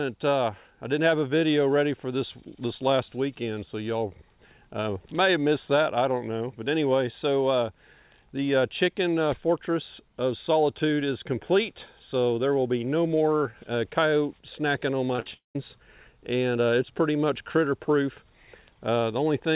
uh, I didn't have a video ready for this this last weekend so y'all uh, may have missed that I don't know but anyway so uh, the uh, chicken uh, fortress of solitude is complete so there will be no more coyote snacking on my chickens and it's pretty much critter proof the only thing